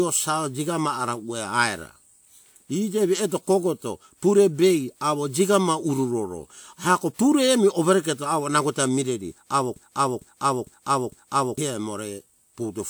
sau jigama ara uwe aira iji iveto kogoto pure bei awo jigama ururoro hako pure bei awo jigama ururoro hako pure emi overeketo awo nangota mireri awo ke emore puto